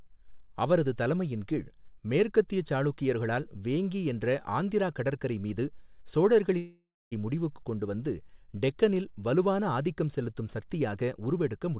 அவரது தலைமையின் கீழ், மேற்கத்திய சாளுக்கியர்களால் வேங்கி என்ற ஆந்திரா கடற்கரை மீது சோழர்களின் முடிவுக்கு கொண்டு வந்து, டெக்கணில் வலுவான ஆதிக்கம் செலுத்தும் சக்தியாக உருவெடுக்க